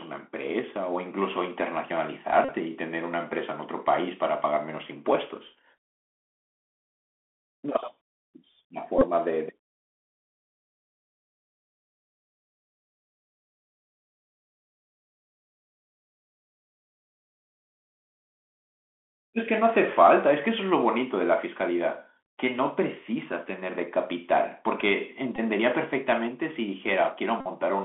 una empresa o incluso internacionalizarte y tener una empresa en otro país para pagar menos impuestos. No sé, es una forma de Es que no hace falta, es que eso es lo bonito de la fiscalidad, que no precisas tener de capital, porque entendería perfectamente si dijera, quiero montar una